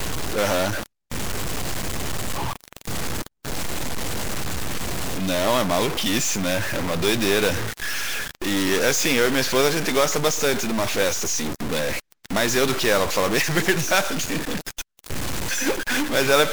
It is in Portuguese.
Aham. Não, é maluquice, né? É uma doideira. E assim, eu e minha esposa a gente gosta bastante de uma festa, assim, é. Mais eu do que ela, pra falar bem a verdade. Mas ela é